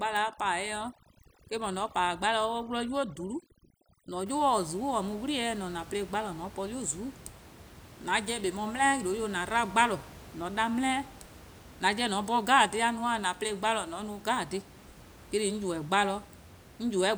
'fbalor-a pa-dih-eh eh-: 'dhu, :mor :pa-dih: 'gbalor on 'wluh 'nynuu: :dhulu', :mor :an-a' 'yu taa :zuku'-'-a mu :mor 'wli-eh se :ne :an plo 'gbalor: :an po 'yu :zuku'-', :an 'jeh :mor on 'da dele-eh: 'yle :an 'dba 'gbalor: :a 'da dele-eh:, :mor :an 'bhorn dhih 'jeh-a no-a dih :an plo 'gbalor :an no dhih 'jeh, eh-: :korn dhih 'on :ybeh 'gbarlor-', 'on :ybeh-'